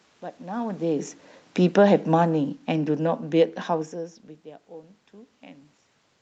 but nowadays people have money and do not build houses with their own two hands